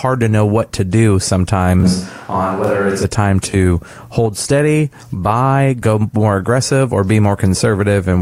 hard to know what to do sometimes on whether it's a time to hold steady, buy, go more aggressive, or be more conservative. And